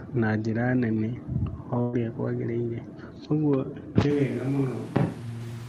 na njĩra nene oũrĩa kwagĩrĩire. Ũguo nĩ wega mũno kũrĩha na thimũ